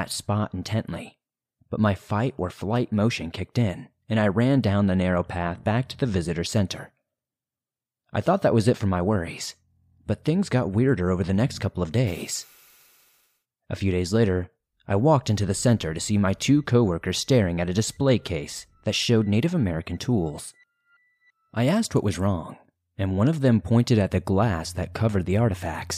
that spot intently, but my fight or flight motion kicked in, and I ran down the narrow path back to the visitor center. I thought that was it for my worries, but things got weirder over the next couple of days. A few days later, I walked into the center to see my two coworkers staring at a display case that showed Native American tools. I asked what was wrong, and one of them pointed at the glass that covered the artifacts.